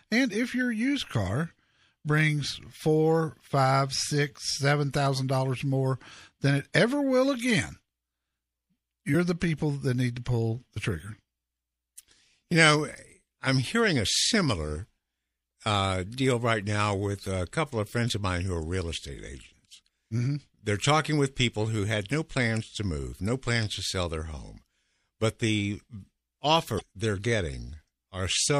And if your used car brings four, five, six, seven thousand dollars more than it ever will again, you're the people that need to pull the trigger. You know, I'm hearing a similar uh, deal right now with a couple of friends of mine who are real estate agents. Mm-hmm they're talking with people who had no plans to move, no plans to sell their home, but the offers they're getting are so